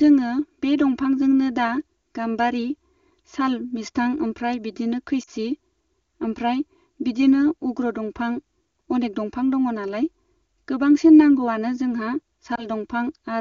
जोङो बे दंफांजोंनो दा गाम्बारि, साल, मिस्थां आमफ्राय बिदिनो खैसि, आमफ्राय बिदिनो उग्र दंफां अनेक दंफां दङनालाय, गोबांसिन नांगौआनो जोंहा साल दंफां